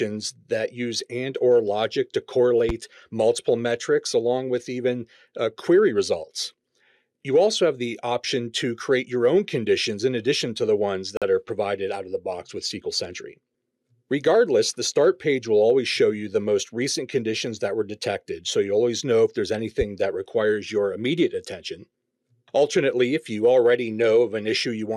that use and or logic to correlate multiple metrics along with even uh, query results. You also have the option to create your own conditions in addition to the ones that are provided out of the box with SQL Sentry. Regardless, the start page will always show you the most recent conditions that were detected, so you always know if there's anything that requires your immediate attention. Alternately, if you already know of an issue you want